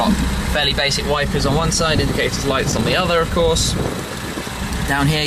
got fairly basic wipers on one side, indicators lights on the other, of course. Down here,